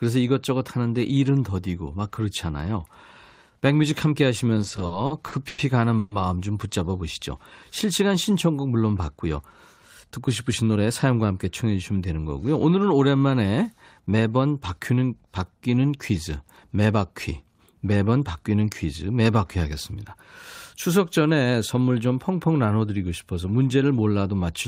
그래서 이것저것 하는데 일은 더디고 막 그렇잖아요. 백뮤직 함께 하시면서 급히 가는 마음 좀 붙잡아 보시죠. 실시간 신청곡 물론 받고요. 듣고 싶으신 노래 사연과 함께 청해 주시면 되는 거고요. 오늘은 오랜만에 매번 바뀌는, 바뀌는 퀴즈, 매바퀴. 매번 바뀌는 퀴즈, 매바퀴 하겠습니다. 추석 전에 선물 좀 펑펑 나눠드리고 싶어서 문제를 몰라도 맞출